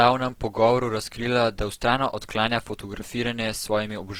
nedavnem pogovoru razkrila, da vztrajno odklanja fotografiranje s svojimi